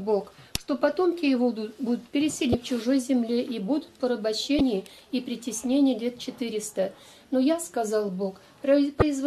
Бог – что потомки его будут переселенцами в чужой земле и будут порабощение и притеснение лет 400. Но я, сказал Бог, произведу